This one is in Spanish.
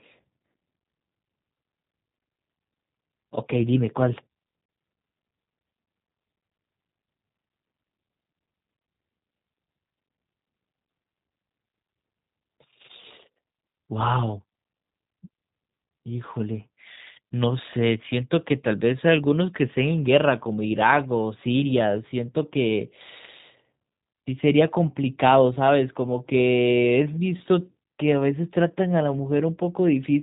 ok, dime, ¿cuál? Wow, híjole, no sé, siento que tal vez algunos que estén en guerra, como Irak o Siria, siento que... Sí sería complicado, ¿sabes? Como que es visto que a veces tratan a la mujer un poco difícil